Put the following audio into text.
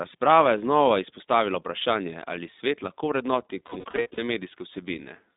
Razprava je znova izpostavila vprašanje, ali svet lahko vrednoti konkretne medijske vsebine.